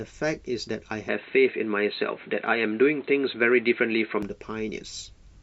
the fact is that I have faith in myself that I am doing things very differently from the pioneers